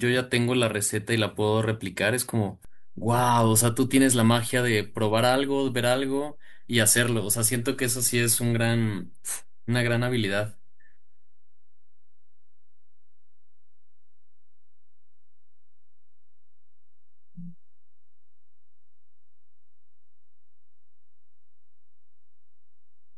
yo ya tengo la receta y la puedo replicar, es como, wow, o sea, tú tienes la magia de probar algo, ver algo y hacerlo. O sea, siento que eso sí es un gran, una gran habilidad.